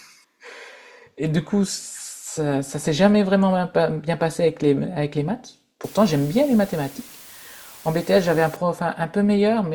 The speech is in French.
et du coup, ça, ça s'est jamais vraiment bien pa- bien passé avec les, avec les maths. Pourtant, j'aime bien les mathématiques. En BTS, j'avais un prof un, un peu meilleur,